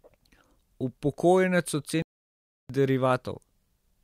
Upokojenec o ceni derivatov.